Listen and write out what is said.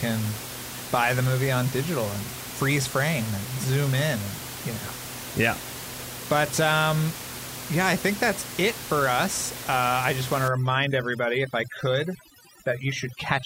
can buy the movie on digital and freeze frame and zoom in and you know. Yeah. But um, yeah, I think that's it for us. Uh, I just want to remind everybody, if I could, that you should catch